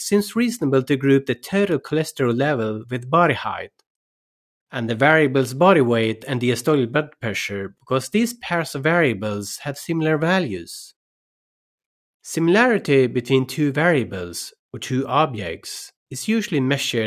seems reasonable to group the total cholesterol level with body height and the variables body weight and diastolic blood pressure because these pairs of variables have similar values. Similarity between two variables or two objects is usually measured